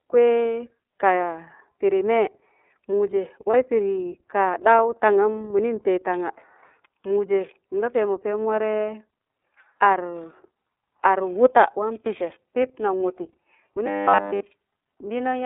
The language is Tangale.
kwẹị ka pịdị mẹẹ mụjẹ waị pịdị kaa daụ tangam mịnị tẹị tanga mụjẹ nga pẹẹmọ pẹẹm warẹ ar wụta waan pịsẹ pịb nan wụtị mịnị kwa pịb nbịndam